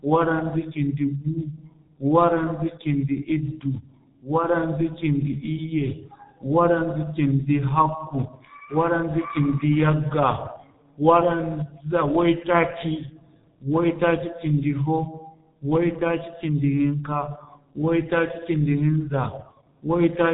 waranza-cindi gu, waranza-cindi iddu, waranza-cindi iyye, waranza-cindi hakku, waranza-cindi yagga, way-taaci, way-taaci cindi-fo, way-taaci cindi-hinka, way-taaci cindi-hinza, way-taaci